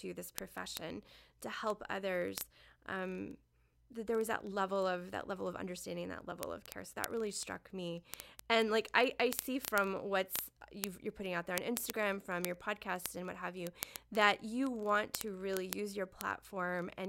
to this profession to help others, um, that there was that level of that level of understanding that level of care so that really struck me and like i i see from what's you are putting out there on instagram from your podcast and what have you that you want to really use your platform and